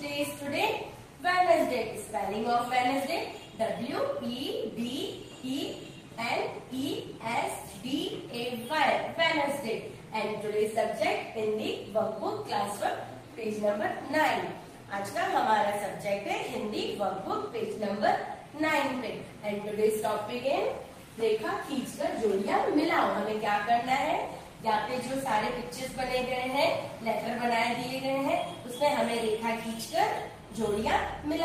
Day is today Wednesday. Spelling of Wednesday W E D E N E S D A Y. Wednesday. And today's subject in the workbook classwork page number nine. आज का हमारा subject है Hindi workbook page number nine पे and today's topic है रेखा खींचकर जोड़िया मिलाओ हमें क्या करना है यहाँ पे जो सारे पिक्चर्स बने गए हैं लेटर बनाए दिए गए हैं उसमें हमें रेखा खींचकर जोड़ियां